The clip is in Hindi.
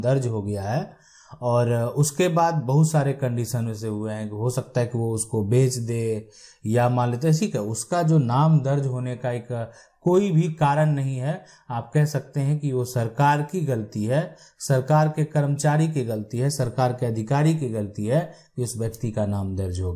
दर्ज हो गया है और उसके बाद बहुत सारे कंडीशन ऐसे हुए हैं हो सकता है कि वो उसको बेच दे या मान लेते हैं ठीक है उसका जो नाम दर्ज होने का एक कोई भी कारण नहीं है आप कह सकते हैं कि वो सरकार की गलती है सरकार के कर्मचारी की गलती है सरकार के अधिकारी की गलती है कि उस व्यक्ति का नाम दर्ज हो